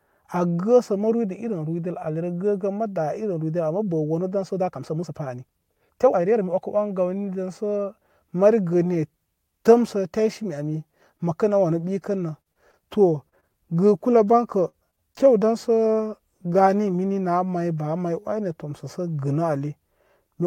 a gəsə mə ruydə irim ruydəl alirə gəgən mə da irin ruydəl ali mə bə wanə daŋsə da kamsən məsəpa ani tew ay re rə mə wəkə wən gawni rənsə mani gəni an təmsə taysimi ani məkən wanə ɓikənrə ani to gə kulə bankə tew daŋsə gani mini na may ba may oynə tomsə sə gəna ali mi